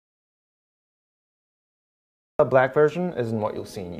black version isn't what you'll see in